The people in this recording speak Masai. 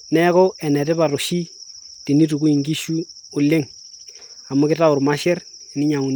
Neeku ene tipat oshi tenitukui nkishu oleng' amu kitau irmasher, eninyang'uni